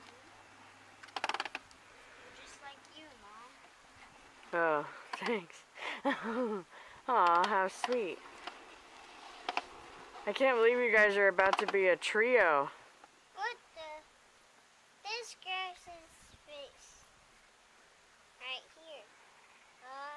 Mm. Just like you, Mom. Oh, thanks. Aw, how sweet. I can't believe you guys are about to be a trio. What the? This grass is fixed. Right here. Uh,